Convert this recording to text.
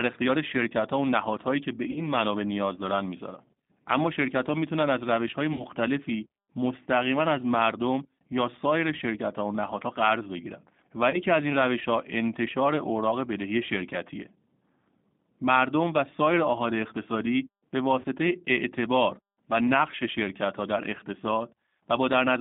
اختیار شرکت ها و نهادهایی که به این منابع نیاز دارن میذارن. اما شرکت ها از روش های مختلفی مستقیما از مردم یا سایر شرکت و نهادها قرض بگیرند. و یکی از این روش ها انتشار اوراق بدهی شرکتیه. مردم و سایر آهاد اقتصادی به واسطه اعتبار و نقش شرکت ها در اقتصاد و با در نظر